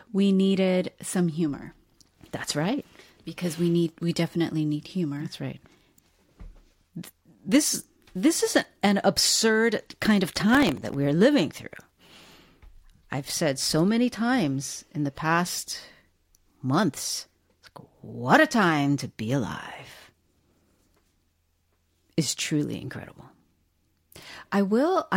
we needed some humor. That's right. Because we need, we definitely need humor. That's right. This this is an absurd kind of time that we're living through. I've said so many times in the past months, what a time to be alive is truly incredible. I will, I